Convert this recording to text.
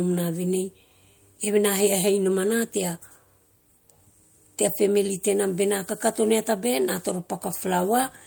nom na venei ave na haihai nom ana tea - family tenam. Bena kakato nea tabae ena toro paku flawa